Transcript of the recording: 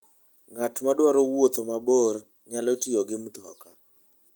Ng'at madwaro wuotho mabor, nyalo tiyo gi mtoka.